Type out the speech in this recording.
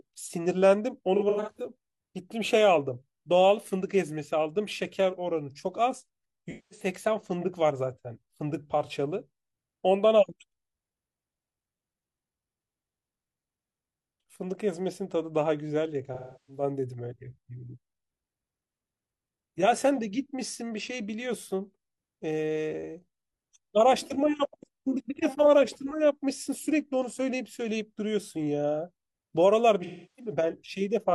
sinirlendim, onu bıraktım. Gittim şey aldım. Doğal fındık ezmesi aldım. Şeker oranı çok az. seksen fındık var zaten. Fındık parçalı. Ondan aldım. Fındık ezmesinin tadı daha güzel ya kanka. Ondan dedim öyle. yapayım. Ya sen de gitmişsin bir şey biliyorsun. Ee, araştırma yapmışsın. Bir defa araştırma yapmışsın. Sürekli onu söyleyip söyleyip duruyorsun ya. Bu aralar bir mi? Ben şeyi de